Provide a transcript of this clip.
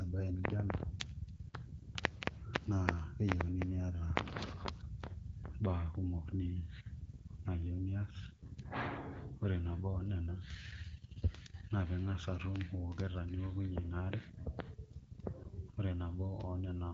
embaye nijio ena naa keyieuni niata mbaa kumok niyieu niaas ore nabo oonena naa piing'as aaku iata ioketa niokunyie ina are, ore nabo oonena